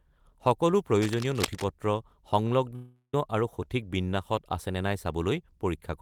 সকলো প্ৰয়োজনীয় নথিপত্ৰ সংলগ্ন আৰু সঠিক বিন্যাসত আছে নে নাই চাবলৈ পৰীক্ষা